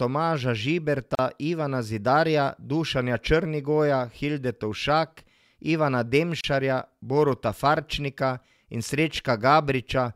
Tomaža Žiberta, Ivana Zidarja, Dušana Črnigoja, Hilde Tovšak, Ivana Demšarja, Boruta Farčnika in Srečka Gabriča